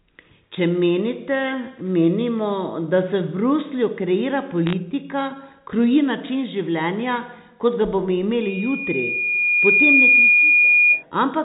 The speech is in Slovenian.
Če menite, menimo, da se v Bruslju kreira politika, kroji način življenja, kot ga bomo imeli jutri, potem ne kričite, ampak